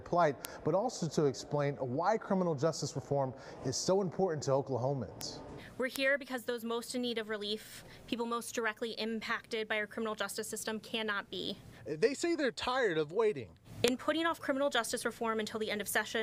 plight, but also to explain why criminal justice reform is so important to Oklahomans. We're here because those most in need of relief, people most directly impacted by our criminal justice system, cannot be. They say they're tired of waiting. In putting off criminal justice reform until the end of session,